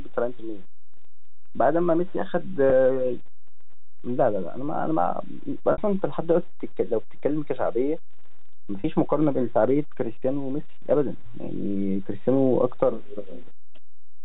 70% بعد ما ميسي اخد آه، لا لا لا انا ما انا ما اصلا انت لحد دلوقتي بتتك... لو بتتكلم كشعبيه مفيش مقارنه بين شعبيه كريستيانو وميسي ابدا يعني كريستيانو اكتر